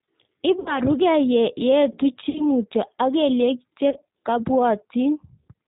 Iparukei yee etu chii mutyo ak kelyek che kabuotin